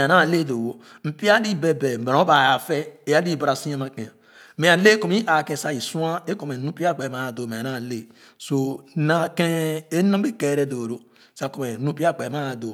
a naa lɛɛ dowo m pya aloo bee bee nor ba fɛ e alo bara so ama kèn mɛ ale kɔ mɛ i aakèn sa ì sua e kɔ mɛ nu pya a kpee a ma a doo mɛ a naa le so m naa kèn e m na m bee keer doo lo sa kɔ nu pya kpee a ma a doo